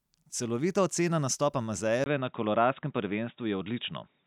Celovita ocena nastopa Mazejeve na koloradskem prvenstvu je odlično.